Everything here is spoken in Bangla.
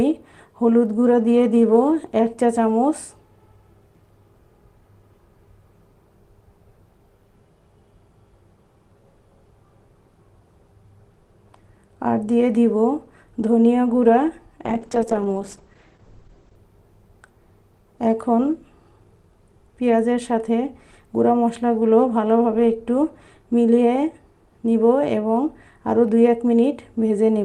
হলুদ গুঁড়া দিয়ে দিব এক চা চামচ আর দিয়ে দিব ধনিয়া গুঁড়া এক চা চামচ এখন পেঁয়াজের সাথে গুঁড়া মশলাগুলো ভালোভাবে একটু মিলিয়ে নিব এবং আরও দুই এক মিনিট ভেজে নিব